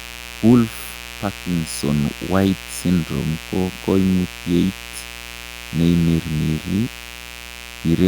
Wolff Parkinson White syndrome ko koimuteit neimirmie